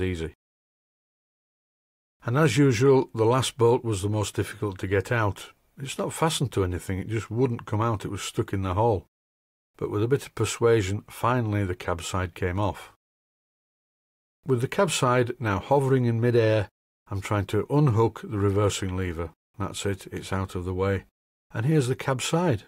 easy. And as usual, the last bolt was the most difficult to get out. It's not fastened to anything, it just wouldn't come out, it was stuck in the hole. But with a bit of persuasion, finally the cab side came off. With the cab side now hovering in mid-air, I'm trying to unhook the reversing lever. That's it, it's out of the way. And here's the cab side.